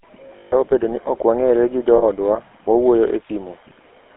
obedo ni ok wang'ere gi joodwa, wawuoyo e simo.